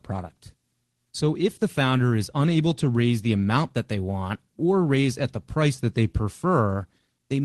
product? So, if the founder is unable to raise the amount that they want or raise at the price that they prefer, they